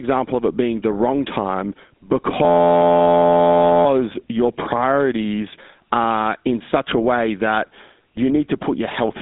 example of it being the wrong time because your priorities are in such a way that you need to put your health